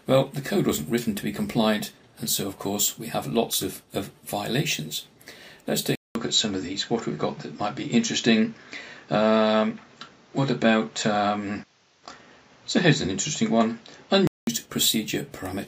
Well, the code wasn't written to be compliant and so of course we have lots of, of violations. Let's take a look at some of these, what we've got that might be interesting. Um, what about, um, so here's an interesting one, unused procedure parameter.